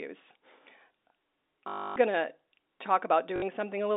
going to talk about doing something a little